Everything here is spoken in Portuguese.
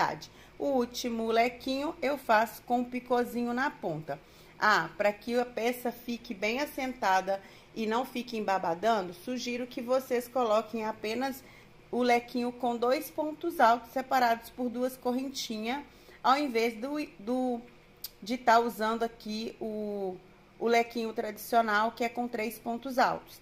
O último lequinho eu faço com o picôzinho na ponta. Ah, para que a peça fique bem assentada e não fique embabadando, sugiro que vocês coloquem apenas o lequinho com dois pontos altos separados por duas correntinhas, ao invés do, do de estar tá usando aqui o, o lequinho tradicional que é com três pontos altos,